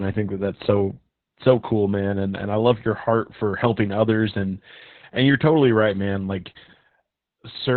I think that that's so so cool, man. And and I love your heart for helping others, and and you're totally right, man. Like